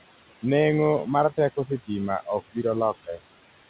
Neng'o mar teko sitima ok biro lokre.